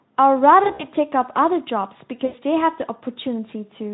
I'd rather they take up other jobs because they have the opportunity to